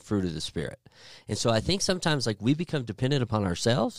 fruit of the spirit. And so I think sometimes like we become dependent upon ourselves